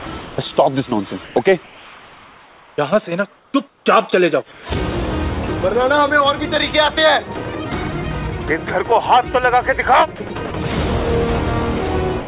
stop this nonsense okay यहां से ना चुपचाप चले जाओ वरना ना हमें और भी तरीके आते हैं इस घर को हाथ तो लगा के दिखा